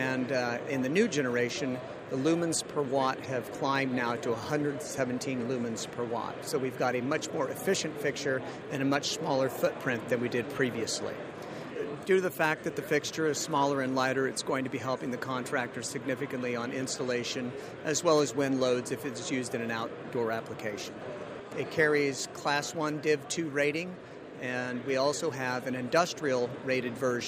And uh, in the new generation, the lumens per watt have climbed now to 117 lumens per watt. So we've got a much more efficient fixture and a much smaller footprint than we did previously. Due to the fact that the fixture is smaller and lighter, it's going to be helping the contractor significantly on installation, as well as wind loads if it's used in an outdoor application. It carries Class 1 Div 2 rating, and we also have an industrial rated version